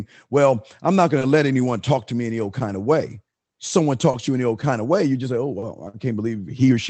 well, I'm not going to let anyone talk to me any old kind of way. Someone talks to you in the old kind of way, you just say, oh, well, I can't believe he or she